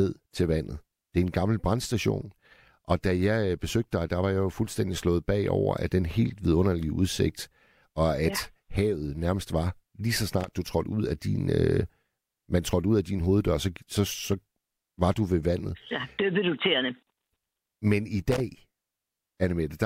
ned til vandet. Det er en gammel brandstation, og da jeg øh, besøgte dig, der var jeg jo fuldstændig slået bagover af den helt vidunderlige udsigt, og at ja. havet nærmest var lige så snart du trådte ud af din, øh, man trådte ud af din hoveddør, så, så, så var du ved vandet. Ja, døbte du tæerne. Men i dag, Annemette, der